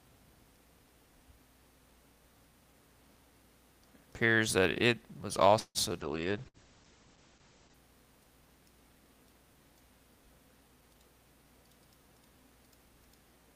appears that it was also deleted.